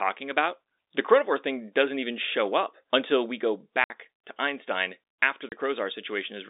talking about, the chronivore thing doesn't even show up until we go back to Einstein after the Crozar situation is